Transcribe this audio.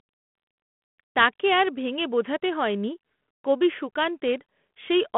তাকে আর ভেঙে বোঝাতে হয়নি, কবি সুকান্তের, সেই,